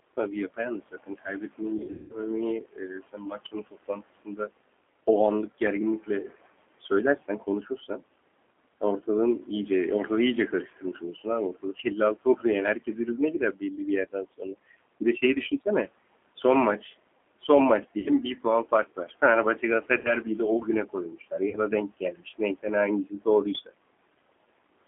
abi yapayalnız zaten kaybetmeyi yedirememeyi e, sen maç sonu toplantısında o anlık gerginlikle söylersen konuşursan Ortalığın iyice, ortalığı iyice karıştırmış olursun abi. Ortalık 56 olur yani. Herkes birbirine girer belli bir yerden sonra. Bir de şeyi düşünsene. Son maç. Son maç diyelim bir puan fark var. Fenerbahçe Galatasaray derbiyi de o güne koymuşlar. Ya da denk gelmiş. Neyse ne hangisi doğruysa.